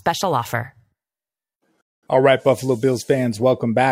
special offer. All right, Buffalo Bills fans, welcome back